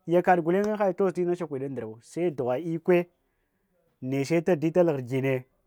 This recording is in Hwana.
yakaɗ gulenye had toʒ tina shakwiɗandraw sai dugha ikwe, neche tadital ghirgine,